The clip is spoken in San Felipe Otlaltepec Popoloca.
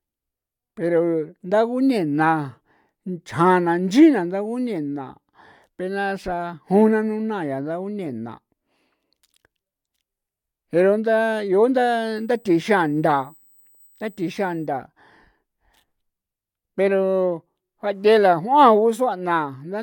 pero ndagu nena nchjan na inchin na ndagu nena pena xra jon nanu na ya ndagu nena pero nda yu nda nda thixian ntha nda thixian ntha pero bathe'ela juan gua usua na nda